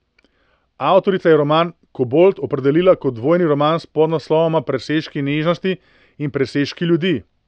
Avtorica je roman Kobold opredelila kot dvojni roman s podnaslovoma Presežki nežnosti in Presežki ljudi.